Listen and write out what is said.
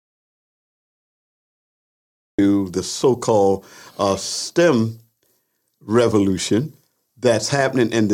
into the so called uh, STEM revolution that's happening in